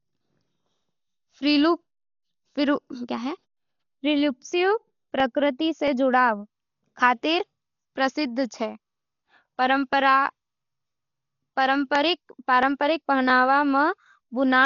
फ्रीलूफ्सलिव प्रकृति सै जुड़ाव खातर प्रसिद्ध होवे। पारंपरिक पहनावा में बुनाड